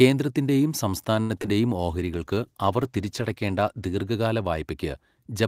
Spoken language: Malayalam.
കേന്ദ്രത്തിൻ്റെയും സംസ്ഥാനത്തിൻ്റെയും ഓഹരികൾക്ക് അവർ തിരിച്ചടക്കേണ്ട ദീർഘകാല വായ്പയ്ക്ക്